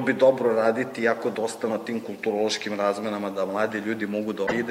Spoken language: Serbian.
bi dobro raditi jako dosta na tim kulturološkim razmenama da mladi ljudi mogu da vide